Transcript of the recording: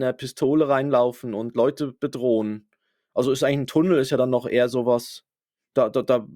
einer Pistole reinlaufen und Leute bedrohen. Also ist eigentlich ein Tunnel ist ja dann noch eher sowas. Da, da, da,